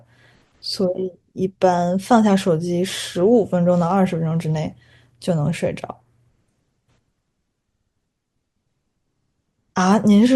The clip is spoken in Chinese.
所以一般放下手机十五分钟到二十分钟之内就能睡着啊。您是